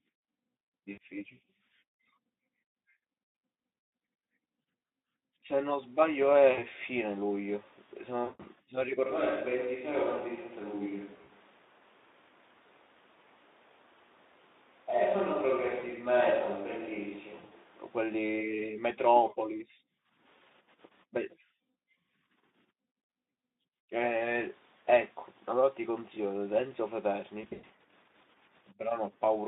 Difficile. Se non sbaglio è fine luglio, se non, se non ricordo male il 26 o 27 luglio. Eh, fanno progressive metal, bellissimo. Quelli Metropolis. Beh, Eh, ecco, allora ti consiglio The Dance of Eternity, brano pauroso,